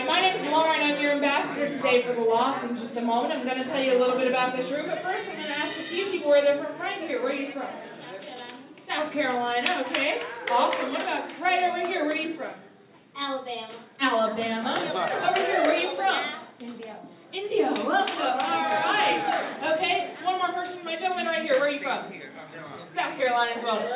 my name is Lauren. I'm your ambassador today for The Loft. In just a moment, I'm going to tell you a little bit about this room, but first I'm going to ask a few people where they're from. Right here, where are you from? South Carolina. South Carolina, okay. Awesome. What about right over here? Where are you from? Alabama. Alabama. Carolina as well.